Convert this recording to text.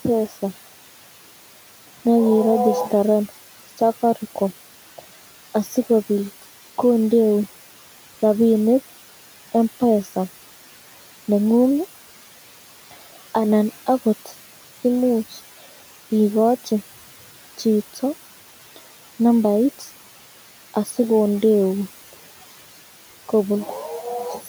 Mpesa nekirejistaren safaricom asikobit kondeun rapinik Mpesa nengung anan akot ko imuch ikochi chito nambait asikondeun kobun